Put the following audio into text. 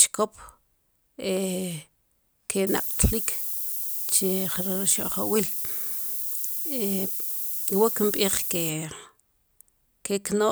chkop ke'naq'tlik chij ri rxo'jwil, wa kin b'iij ke kel kno'j,